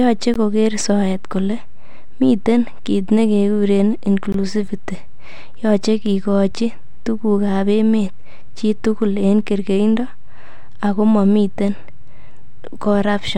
yoche koger soet kole miten kit ne keguren inclusivity yoche kigochi tuguk ab emet chitugul en kergeindo ago momiten corruption